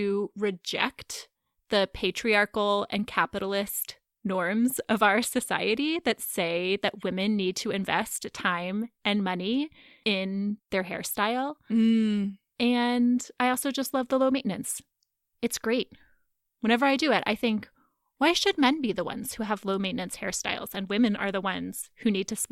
to reject the patriarchal and capitalist norms of our society that say that women need to invest time and money in their hairstyle. Mm. And I also just love the low maintenance. It's great. Whenever I do it, I think, why should men be the ones who have low maintenance hairstyles and women are the ones who need to